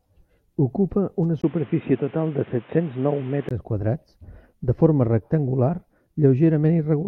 Ocupa una superfície total de set-cents nou metres quadrats, de forma rectangular, lleugerament irregular.